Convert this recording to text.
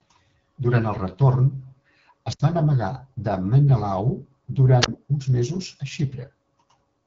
Durant el retorn, van amagar de Menelau durant uns mesos a Xipre.